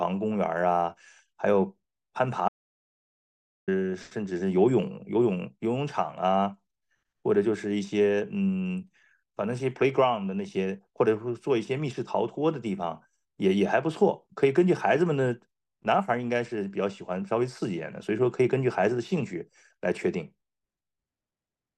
床公园儿啊，还有攀爬是甚至是游泳、游泳、游泳场啊，或者就是一些嗯，把那些 playground 的那些，或者说做一些密室逃脱的地方，也也还不错，可以根据孩子们的，男孩儿应该是比较喜欢稍微刺激一点的，所以说可以根据孩子的兴趣来确定。